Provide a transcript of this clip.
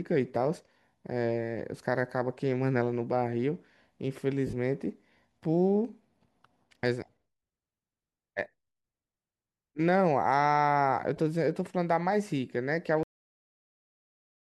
rica e tal, é, os caras acabam queimando ela no barril, infelizmente, por Exato. Não, a. Eu tô dizendo, eu tô falando da mais rica, né? Que a outra